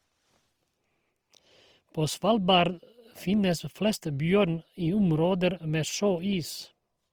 På Svalbard finnes flest bjørn i områder med sjøis.